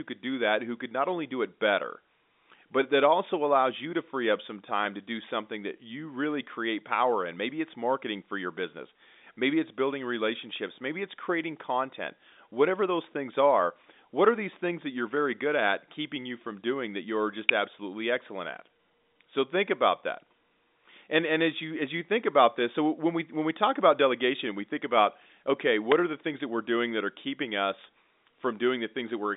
could do that, who could not only do it better, but that also allows you to free up some time to do something that you really create power in. Maybe it's marketing for your business. Maybe it's building relationships. Maybe it's creating content. Whatever those things are, what are these things that you're very good at keeping you from doing that you're just absolutely excellent at? So think about that. And and as you as you think about this, so when we when we talk about delegation, we think about okay, what are the things that we're doing that are keeping us from doing the things that we're